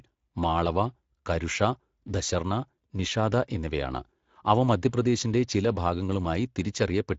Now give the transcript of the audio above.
മാളവ, കരുഷ, ദശർണ, നിഷാദ എന്നിവയാണ്, അവ മധ്യപ്രദേശിന്റെ ചില ഭാഗങ്ങളുമായി തിരിച്ചറിയപ്പെട്ടിട്ടുണ്ട്.